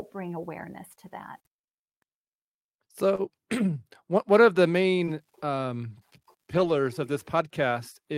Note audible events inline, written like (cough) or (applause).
bring awareness to that. So, (clears throat) one of the main um, pillars of this podcast